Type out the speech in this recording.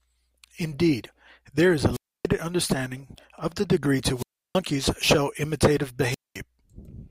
Indeed, there is limited understanding of the degree to monkeys show imitative behaviour.